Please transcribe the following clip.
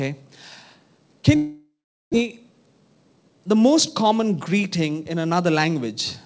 okay? Can me the most common greeting in another language?